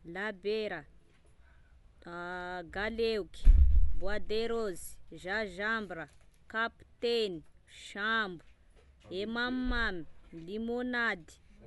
labera, galeoky, bois de rose, gingembra, kapiteny, sambo, e mamimamy limonady,